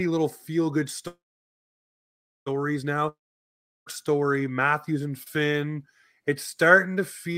little feel good stories now Story, Matthews and Finn. It's starting to feel